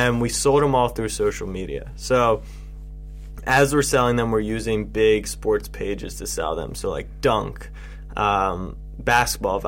we sold them all through social media. So as we're selling them, we're using big sports pages to sell them. So like Dunk, um, basketball